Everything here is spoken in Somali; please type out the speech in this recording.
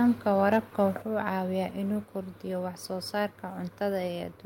waraabka wuxuu caawiyaa inuu kordhiyo wax soo saarka cuntada ee